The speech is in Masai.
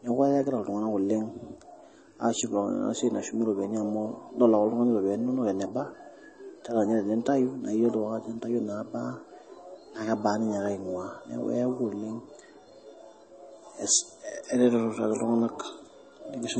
neeku enyokita iltungana oleng aashukukino ena siai nashumi ropiyiani amu idol ake oltungani ropiyiani inono eneba naa ata ninye tiniyieu nintai naa iyiolou ake ajo intayio naaba aa naa kebaa ninyaaka ainguaa neeku eyawua eretoto sapuk tenkishumata oo ropiyiani.